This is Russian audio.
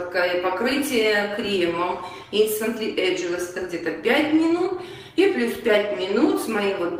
покрытия кремом Instantly Ageless, это где-то 5 минут, и плюс 5 минут с моей вот